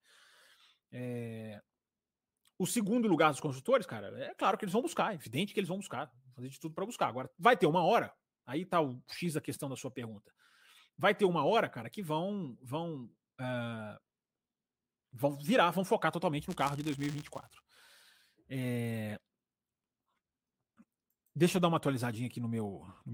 É... O segundo lugar dos construtores, cara, é claro que eles vão buscar, é evidente que eles vão buscar, fazer de tudo para buscar. Agora, vai ter uma hora Aí tá o X da questão da sua pergunta. Vai ter uma hora, cara, que vão vão uh, vão virar, vão focar totalmente no carro de 2024. É... Deixa eu dar uma atualizadinha aqui no meu no